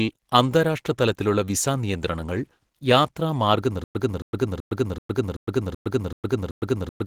അന്താരാഷ്ട്രതലത്തിലുള്ള visa നിയന്ത്രണങ്ങൾ , യാത്രാ മാർഗ്ഗനിർദ്ദേശങ്ങൾ വിശദീകരിച്ചു.